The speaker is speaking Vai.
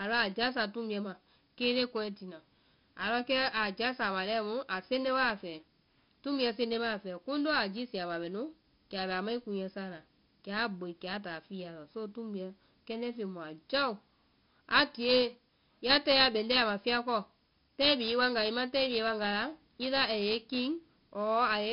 lɔ a jása tumbuɛ ma kele kɔŋɛ tina, kɛ a lɔ a jása a ma lɛi mu, a sende wa a fɛɛ, tumbuɛ sende ma a fɛɛ, kuuŋ lɔɔ a jiisi ama a bɛ nu kɛ a bɛ a kunyɛ sáa na, kɛ a boi a táa fiya lɔ, so tumbuɛ kɛndɛ́ feŋ mu a jáo, a tie- ya tae ya bɛŋnde a ma fiya kɔ, táai bi i wagŋa la i ma táai bie i waŋga, ilɔ a yɛ i kiŋ ɔɔ a yɛ